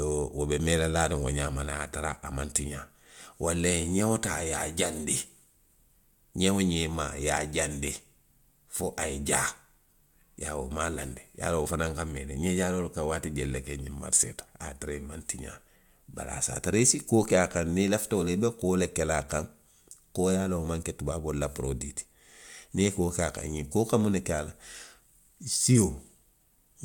wo. wo be mee la laariŋ wo ňaama le a ye a tara a maŋ tiňaa. Walla i ye ňeo taa i ye a jaandi fo a ye jaa. ye a wo maa laandi. I ye a loŋ. i ye a loŋ wo fanaŋ ka mee le. ňee jaaroolu ka waati jelu le ke ňiŋ marisee to a ye a tarai maŋ tiňaa. Bari a se a tara i si koo ke a kaŋ. niŋ i lafita wo la i be koo le ke la a kaŋ. koo i ye a loŋ wo maŋ ke tubaaboolu la porodii ti. niŋ i ye koo ke a kaŋ, ňiŋ koo ka muŋ ne ke a la. sio,